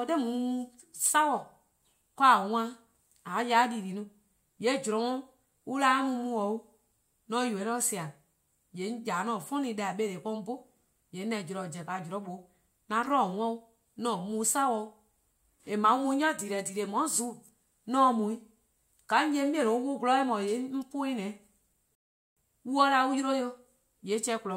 'de nae' 'de 'sawor: 'de :a 'wan-dih :a ya 'de di-deh+ 'i. :yee' zorn on 'da a mu mu 'o, :mor 'on yubo-eh 'on sea' :yee' 'on :ya 'de funny deh neh 'do 'on 'bhun, :yee' 'on 'da zorn :daa :or zen-a zean' :mlor 'an 'dlu-a 'worn 'o 'on :se :sawor mu 'i 'o, :yee' :yeh :dao' :mlor a mu 'i :dhele: :dheleee: ;on 'da :ka :zuu:, 'on :se-' mu 'i, :ka 'on 'ye 'on 'bei' or 'wluh-a :gwlor :yee' 'on 'puh-uh :neh 'o, :mor on 'da an 'yii: 'de 'o :yee' 'cheh 'kpon